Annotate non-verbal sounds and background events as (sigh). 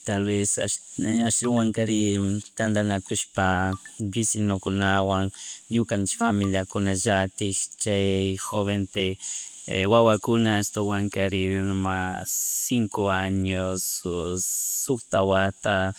tal vez ashawankarin, tandanakushpa vecinakunawan, ñukanchik familiakunallatik, chay jovente (noise) wawakuna ashtawankari, ima cinco años o shukta wata,